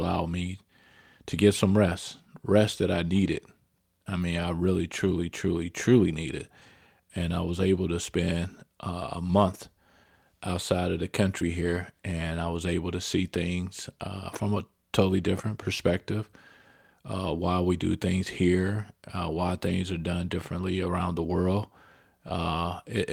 allowed me to get some rest, rest that I needed. I mean, I really, truly, truly, truly needed. And I was able to spend uh, a month outside of the country here, and I was able to see things uh, from a totally different perspective. Uh, why we do things here, uh, why things are done differently around the world. Uh, it,